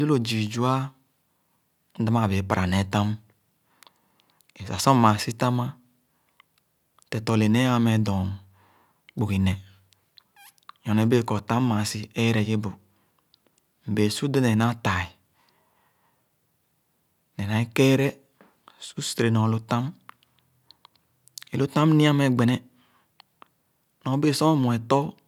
lu lo zii zua ã, mda màã bẽẽ para nee tam. É sah sor mmaa sitam, tetɔ lè nee ãã meh dɔ̃n kpugi neh nyorne bẽẽ kɔr tam mãã si ẽẽreye bu. Mbẽẽ su dẽdẽn na tai ne na ekeere su sere nɔr lo tam. É lo tam nia meh gbene nɔr bẽẽ sor õ mue tɔ